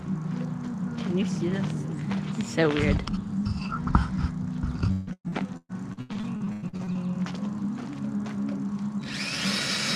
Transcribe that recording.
Can you see this? so weird.